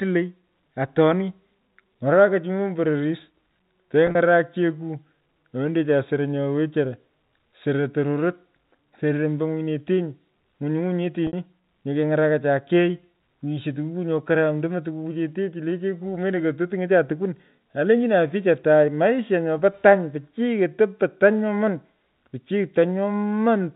tilei atoni. Ny’aruka chi mombo pororis teny’arak cheku. Nyo lendecha soro nyo nwow wechara. soro tororot. soro ombo ny’unyinetenyi mgwinyiny’u nyete nyi. nya keng’arakocha kei ighisho tukukuu nyo karam. ndomo tukuchi chete chi le cheku. mendu kato tung’ocha tukwun. Nyau lenchina pich atai lo. maisha yopo tany. pichy otop po tany nyoman. pichiy tany nyooman